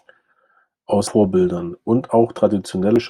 Aus Vorbildern und auch traditioneller türkischer